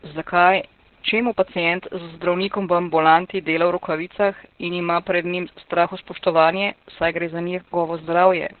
Zakaj, čemu pacient z zdravnikom v ambulanti dela v rokavicah, in ima pred njim strahospoštovanje, saj gre za njegovo zdravje?